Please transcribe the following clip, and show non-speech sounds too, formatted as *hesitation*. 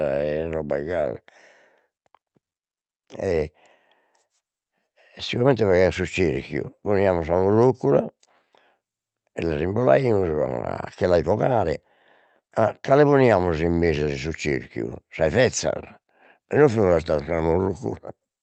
e robas gasi *hesitation* e si comente faghian su cerchiu poniamus sa morrocula e las imbolaimus a che las bogare, cale poniamus in mesu in su cerchiu, sas bezzas si no fimus restados chena morrocula